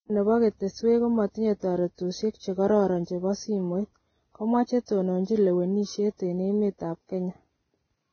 nebogeteswek komotinye teretosiek chengororon chebo simoit, komwa chetonojin kolewenisiet en emet ab Kenya.